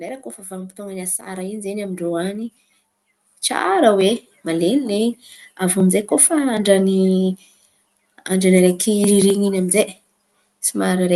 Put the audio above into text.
koa fa vanim-potoan̈a ny asara in̈y zen̈y, aminn-drô any tsara be, malen̈ilen̈y. Avô aminjay, koa fa andran'ny andran'araiky ririn̈iny aminjay, somary